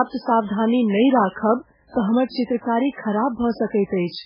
सावधानी नहि राखब तँ हमर चित्रकारी खराब भऽ सकैत अछि।